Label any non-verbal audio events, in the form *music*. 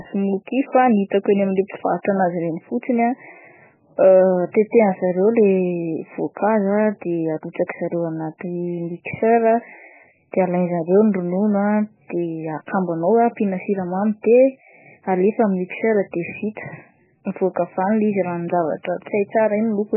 smoothie fa ny hitako eny amin'ilay mpivarotra anazy reny fotsiny ah *hesitation* tetehany zareo ilay voankazo ah de arotsaky zareo anaty mixer ah de alainy zareo ny ronono ah de akambana ao, ampiana siramamy de alefa ny mixer de vita, mivoaka avy any ilay izy ranon-javatra tsy hay tsara iny ny lokony